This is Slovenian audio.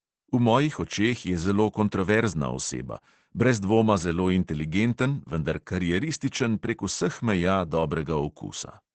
V mojih očeh je zelo kontroverzna oseba: brez dvoma zelo inteligenten, vendar karierističen prek vseh meja dobrega okusa.